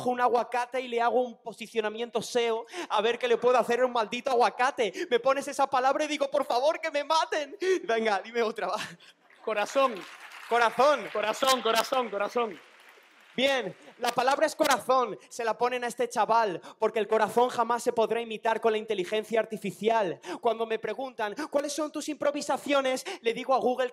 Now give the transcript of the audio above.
un aguacate y le hago un posicionamiento SEO a ver qué le puedo hacer a un maldito aguacate. Me pones esa palabra y digo, por favor, que me maten. Venga, dime otra. Corazón. Corazón. Corazón, corazón, corazón. Bien, la palabra es corazón, se la ponen a este chaval, porque el corazón jamás se podrá imitar con la inteligencia artificial. Cuando me preguntan, ¿cuáles son tus improvisaciones? Le digo a Google